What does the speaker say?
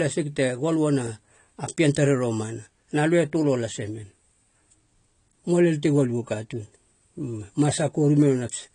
lasig te gol uana a pien tar i romana na lö e tulo lase men. Moa lel ti gol uu katuun uu, masa koru mei nonats